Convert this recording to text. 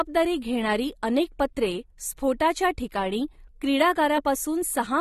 जबाबदारी घेणारी अनेक पत्रे स्फोटाच्या ठिकाणी, क्रिडागारापासून सहा